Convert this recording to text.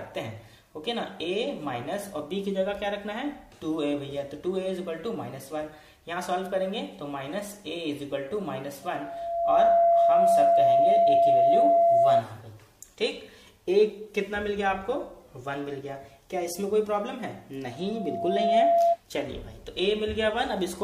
रखते हैं ओके ना a माइनस और b की जगह क्या रखना है टू ए भैया तो two A is equal to minus one यहाँ सॉल्व करेंगे तो minus A is equal to minus one और हम सब कहेंगे ए की वैल्यू वन आ गई ठीक एक कितना मिल गया आपको वन मिल गया क्या इसमें कोई प्रॉब्लम है नहीं बिल्कुल नहीं है चलिए भाई तो ए मिल गया वन अब इसको